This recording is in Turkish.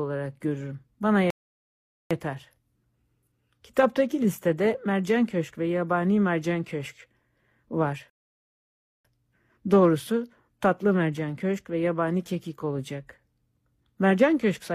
olarak görürüm. Bana yeter. Kitaptaki listede Mercan Köşk ve Yabani Mercan Köşk var. Doğrusu tatlı mercan köşk ve yabani kekik olacak. Mercan köşk